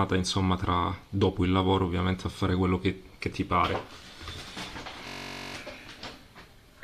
insomma, tra, dopo il lavoro ovviamente, a fare quello che che ti pare.